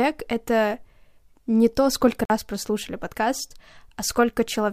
— это не то, сколько раз прослушали подкаст, а сколько человек